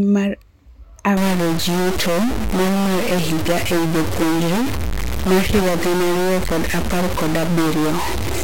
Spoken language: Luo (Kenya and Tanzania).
mar average yuto mar mar higa ewii japuonjre (PPP mar higa gana ariyo kod apar kod abirio)